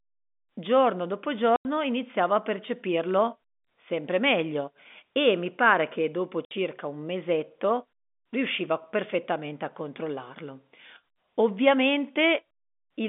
giorno dopo giorno, iniziavo a percepirlo sempre meglio. E mi pare che dopo circa un mesetto riusciva perfettamente a controllarlo. Ovviamente il